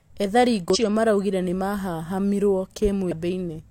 Ethari ngũĩ acio maraugire nĩ mahahamirwo kĩ mwĩ kambĩ inĩ .